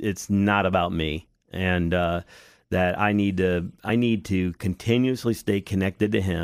it's not about me, and uh, that I need to I need to continuously stay connected to Him